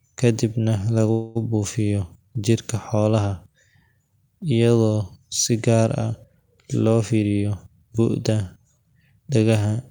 kadibna lagu buufiyo jirka xoolaha iyadoo si gaar ah loo fiiro bu’da dhagaha,